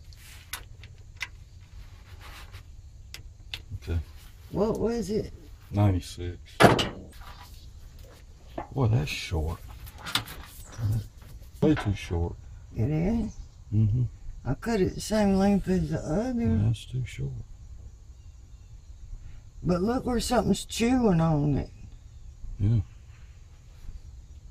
What was it? 96. Boy, that's short. way too short. It is? Mm-hmm. I cut it the same length as the other. Yeah, that's too short. But look where something's chewing on it. Yeah